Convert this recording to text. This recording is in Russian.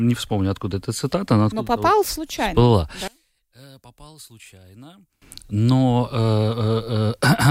не вспомню, откуда эта цитата. Но, но попал вот случайно. Всплыла. Да? Э, попал случайно, но э, э, э,